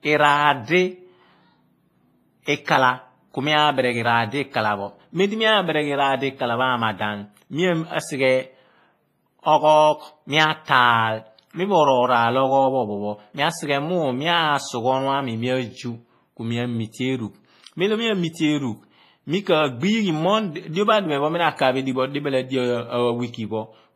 iraar di ikala mia bereghi iraar di ikala pho. Memdi mi a beregh iraar di ikala pho a madam mia sighe oghoogh mia taal miro raal oghoogh pho ophon pho kumi asighe muum mia sugha onuami mia zuh ku mi a mite eruugh mem lo mia mite erugh mi ka gbie ghi monday, dio pho a diphe pho mi rakaaph ghan bo ma dibeel adughul otu pho pa a week pho.